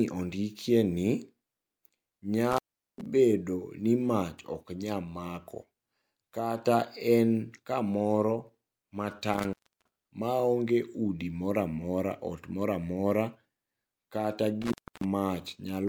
ondikieni nyalo bedoni mach oknyamako, kata en kamoro matangla maonge udi mora amora ot mora amora kata mach nyalo